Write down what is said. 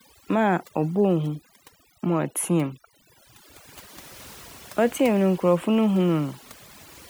- maa ɔbɔɔ hu ma ɔtsea m', ɔtsea m' no nkorɔfo no hun no